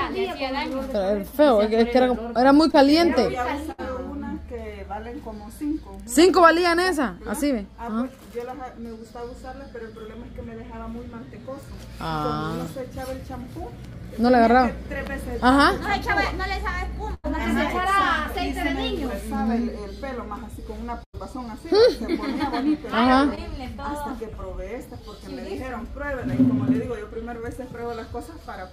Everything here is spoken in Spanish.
hacía daño. feo, es que era, era, muy caliente. Yo había unas que valen como 5. ¿Cinco valían esas? Así ve. Ah, pues, yo las, ah, me gustaba usarlas, pero el problema es que me dejaba muy mantecoso. Ah. Cuando se echaba el champú, no le agarraba. Ajá. No, echaba, no le echaba espuma. No le se echara aceite de niño el, pelo más así con una polvazón así, se ponía bonito. Hasta que probé esta porque me dijeron pruébenla, y como le digo, yo primero veces pruebo las cosas para